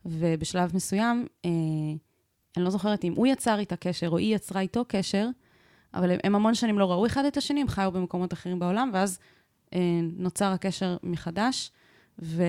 ובשלב מסוים, אה, אני לא זוכרת אם הוא יצר איתה קשר או היא יצרה איתו קשר, אבל הם, הם המון שנים לא ראו אחד את השני, הם חיו במקומות אחרים בעולם, ואז אה, נוצר הקשר מחדש,